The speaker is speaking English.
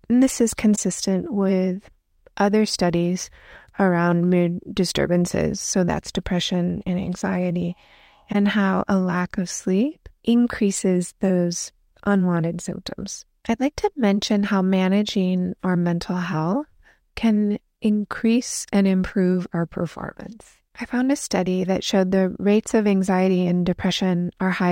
and this is consistent with other studies around mood disturbances, so that's depression and anxiety, and how a lack of sleep increases those unwanted symptoms. I'd like to mention how managing our mental health can increase and improve our performance. I found a study that showed the rates of anxiety and depression are